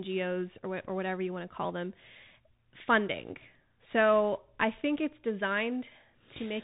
NGOs or, wh- or whatever you want to call them funding. So I think it's designed to make